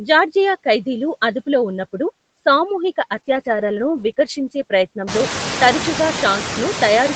Georgia ఖైదీలు అదుపులో ఉన్నప్పుడు, సామూహిక అత్యాచారాలను వికర్షించే ప్రయత్నంలో తరచుగా షాంక్స్ను తయారు